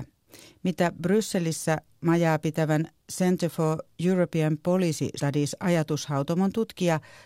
mitä Brysselissä majaa pitävän Center for European Policy Studies ajatushautomon tutkija